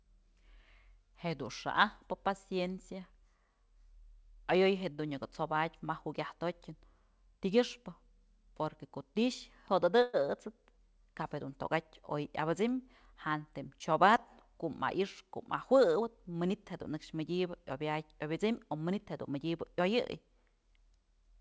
Jedun xa'ajpë paciencia ayoy jedun nyaka t'sobadyë ma jukyajtotyën tikyëxpë porque ko'o ti'i jyot adësëp kap jedun tokatyë oy yabësëm jantëm chyobadpë ko'o a'ix ko'o ajueb manytë jedun nëkx mëdyëbë yobyad obyësëm manytë jedunmadyëbë yoyëy.